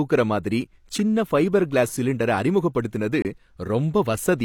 தூக்குற மாதிரி சின்ன ஃபைபர் க்ளாஸ் சிலிண்டரை அறிமுகப்படுத்தினது ரொம்ப வசதியா